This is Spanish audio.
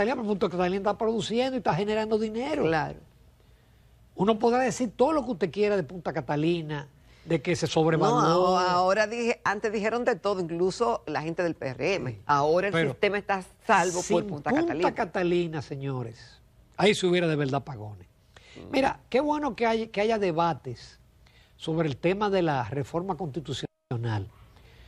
porque Punta Catalina está produciendo y está generando dinero. Claro. Uno podrá decir todo lo que usted quiera de Punta Catalina, de que se sobrevaluó. No, ahora dije, antes dijeron de todo, incluso la gente del PRM. Ahora el sistema está salvo por Punta, Catalina. Punta Catalina, señores, ahí se hubiera de verdad pagones. Mm. Mira, qué bueno que haya debates sobre el tema de la reforma constitucional